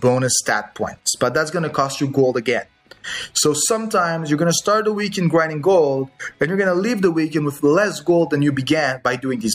bonus stat points, but that's going to cost you gold again. So sometimes you're going to start the weekend grinding gold and you're going to leave the weekend with less gold than you began by doing these